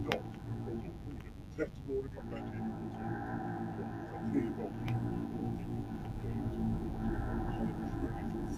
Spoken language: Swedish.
Idag ska vi prata om mordet på 13-åriga Bertil Johansson. ungefär tre dagar